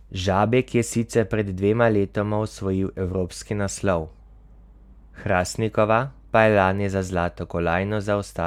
Žabjek je sicer pred dvema letoma osvojil evropski naslov, Hrastnikova pa je lani za zlato kolajno zaostala